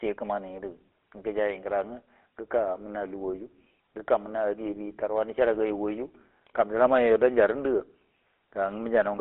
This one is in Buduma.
cegə kəmani gərə ngwə gəjay ngəra ngwə tarwa nəcəara gawa guayyu, kamji lama ay yu danja rə ngundu ga,